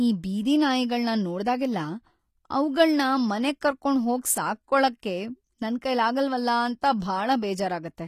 ಈ ಬೀದಿ ನಾಯಿಗಳ್ನ ನೋಡ್ದಾಗೆಲ್ಲ ಅವ್ಗಳ್ನ ಮನೆಗ್ ಕರ್ಕೊಂಡ್‌ ಹೋಗ್ ಸಾಕ್ಕೊಳಕ್ಕೆ ನನ್ಕೈಲಾಗಲ್ವಲ್ಲ ಅಂತ ಭಾಳ ಬೇಜಾರಾಗತ್ತೆ.